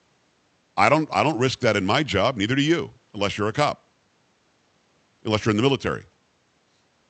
I don't I don't risk that in my job, neither do you, unless you're a cop. Unless you're in the military.